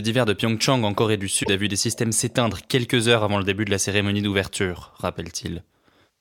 d'hiver de Pyeongchang en Corée du Sud a vu des systèmes s'éteindre quelques heures avant le début de la cérémonie d'ouverture, rappelle-t-il.